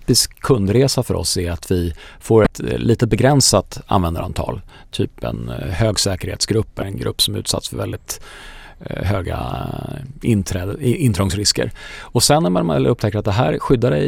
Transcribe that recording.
Typisk kundresa för oss är att vi får ett eh, lite begränsat användarantal. Typ en eh, hög säkerhetsgrupp en grupp som utsatts för väldigt Eh, höga inträde, intrångsrisker. Och sen när man upptäcker att det här skyddar dig